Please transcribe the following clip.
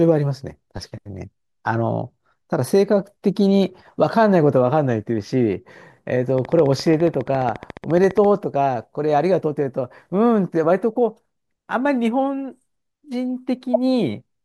れはありますね。確かにね。あの、ただ性格的に分かんないことは分かんないって言うし、えっと、これ教えてとか、おめでとうとか、これありがとうって言うと、うーんって割とこう、あんまり日本人的に、